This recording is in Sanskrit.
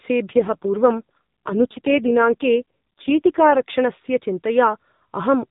मासेभ्यः पूर्वम् अनुचिते दिनाङ्के चीटिकारक्षणस्य चिन्तया अहम्